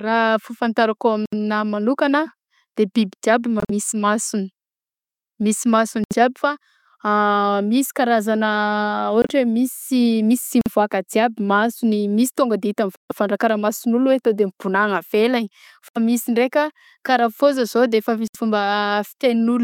Raha fahafantarako aminah manokana a de biby jiaby ma- misy masony, misy masony jiaby fa misy karazana ôhatra hoe misy misy mivoaka jiaby masony, misy tônga de hita mivandravandra karaha mason'olo hoe to de mibonana avelany fa misy ndraika karaha foagnaza zao de efa misy foagnamba fiten'olo